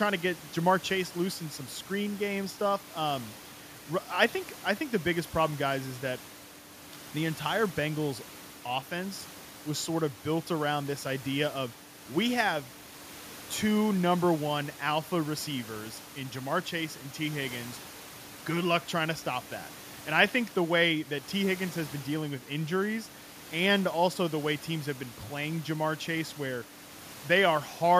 trying to get Ja'Marr Chase loose in some screen game stuff. Um, I think I think the biggest problem, guys, is that the entire Bengals offense was sort of built around this idea of we have two number one alpha receivers in Ja'Marr Chase and Tee Higgins. Good luck trying to stop that. And I think the way that Tee Higgins has been dealing with injuries and also the way teams have been playing Ja'Marr Chase, where they are hard